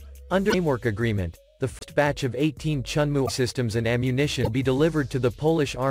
Under framework agreement, the first batch of 18 Chunmoo systems and ammunition be delivered to the Polish Armed